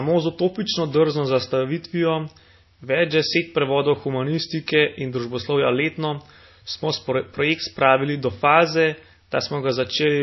z utopično drzno zastavitvijo, več deset prevodov humanistike in družboslovja letno, smo projekt spravili do faze, da smo ga začeli